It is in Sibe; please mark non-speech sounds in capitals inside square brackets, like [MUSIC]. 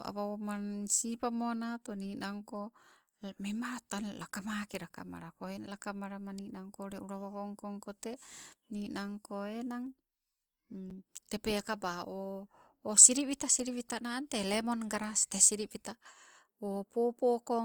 apama nii sipamonato memaa tang laka maake lakamalako. Eng lakamallama ninanko olowa komukomuko tee nii nangko enang, [HESITATION] tee pekaba, o siliwita, siliwita na ami tee? Enang o ami o lemon grass, o pawpaw